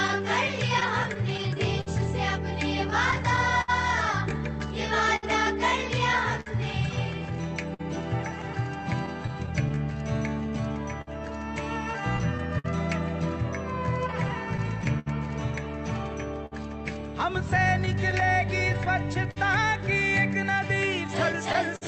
हमसे निकलेगी स्वच्छता की एक नदी सल सल